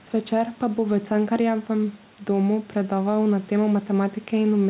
Zvečer pa bo v Cankarjevem domu predaval na temo matematike in